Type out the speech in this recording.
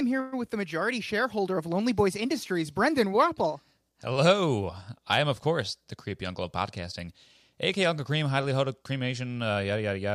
I'm here with the majority shareholder of Lonely Boys Industries, Brendan Warple. Hello. I am, of course, the creepy uncle of podcasting, aka Uncle Cream, highly hooded cremation, uh, yada, yada,